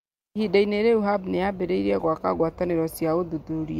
Ihinda-inĩ rĩu, Hub nĩ yambĩrĩirie gwaka ngwatanĩro cia ũtuĩria.